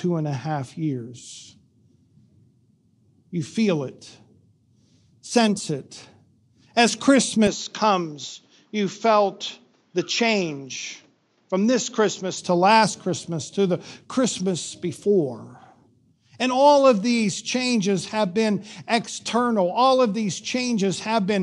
two and a half years. You feel it, sense it. As Christmas comes, you felt the change from this Christmas to last Christmas to the Christmas before. And all of these changes have been external, all of these changes have been